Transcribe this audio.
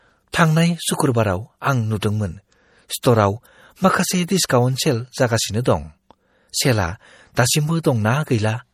थांनाय सुकुरबाराव आं नुदोंमोन स्ट'रआव माखासे डिस्काउन्ट सेल जागासिनो दं। सेलआ दासिमबो दं ना गैला